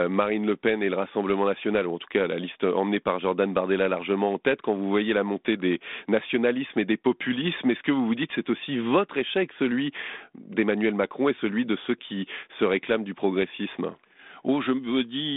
euh, Marine Le Pen et le Rassemblement national, ou en tout cas la liste emmenée par Jordan Bardella largement en tête, quand vous voyez la montée des nationalismes et des populismes, est-ce que vous vous dites c'est aussi votre échec, celui d'Emmanuel Macron et celui de ceux qui se réclament du progressisme Oh, je me dis